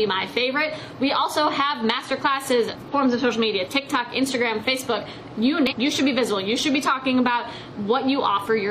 my favorite. We also have master classes forms of social media, TikTok, Instagram, Facebook, you name you should be visible. You should be talking about what you offer your